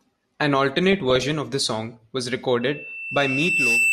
An alternate version of the song was recorded by Meat Loaf the